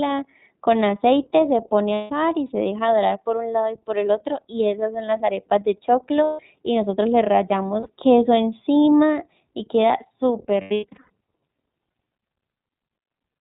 con aceite se pone asar y se deja dorar por un lado y por el otro y esas son las arepas de choclo y nosotros le rallamos queso encima y queda súper rica.